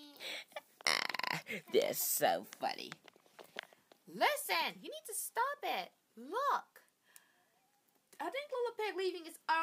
They're so funny. Listen, you need to stop it. Look. I think Lilliput leaving is